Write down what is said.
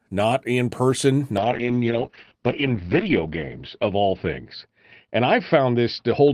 not in person, not in you know but in video games of all things. And I've found this the whole